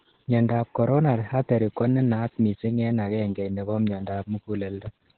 miandap coronary artery ko nenaat missing en agengei nebo miandap muguleldo